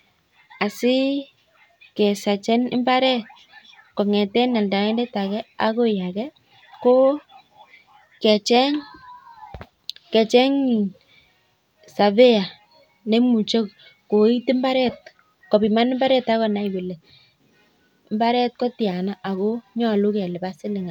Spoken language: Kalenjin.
asi keserchen mbaret kong'eten aldoindet age akoi age, ko kecheny serveyor neimuchei kopiman mbaret ak konai kole mbaret ko tiana ako nyolu kelipan siling